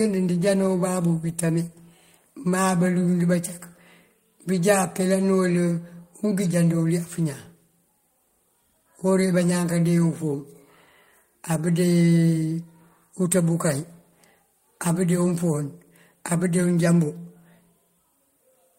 ndënjá dí ubabú vitamin má balund bacak bënjá apelan wël mënginjan dí ulef ñaan. Uwora uwí bañaan këndee ufom, abundee uţëb unkay, abundee umpum, abundee unjambu,